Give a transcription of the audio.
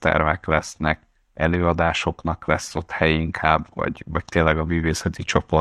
tánctermek lesznek, előadásoknak lesz ott hely inkább, vagy, vagy tényleg a művészeti